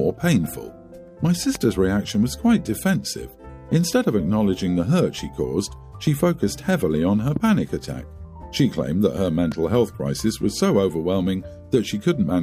painful. My sister's reaction was quite defensive. Instead of acknowledging the hurt she caused, she focused heavily on her panic attack. She claimed that her mental health crisis was so overwhelming that she couldn't